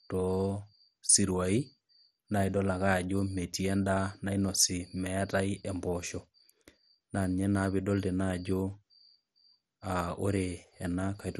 tosiruai, na idol ake ajo metii endaa nainosi meetae empoosho. Na ninye naa pidol tene ajo ore ena